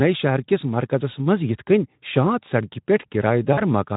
شہر کس مرکزس منٛز یتھ کٔنۍ شانت سڑکہ پیٹھ کرایہ دار مکانک